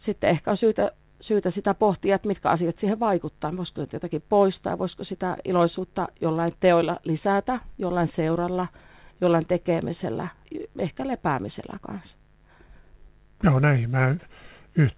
Sitten ehkä on syytä, syytä sitä pohtia, että mitkä asiat siihen vaikuttaa. Voisiko jotakin poistaa, voisiko sitä iloisuutta jollain teoilla lisätä, jollain seuralla, jollain tekemisellä, ehkä lepäämisellä kanssa. Joo, näihin mä